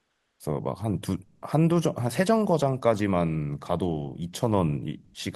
그래서 막 한 두, 한두 정, 한 세 정거장까지만 가도 2천 원씩